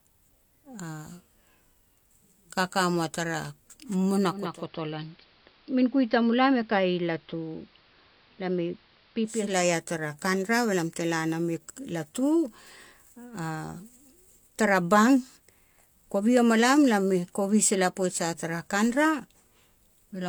kaka moa tara muna kotolan. Min kui tamulam e kai i latu, lam i pipias sila ia tara kanra be lam te lanam i latu a-tara bang kovi wama lam lam elam, lam i kovi sila poij ma tara kanra, be